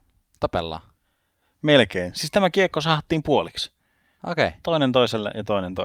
Tapellaan. Melkein. Siis tämä kiekko saattiin puoliksi. Okei. Okay. Toinen toiselle ja toinen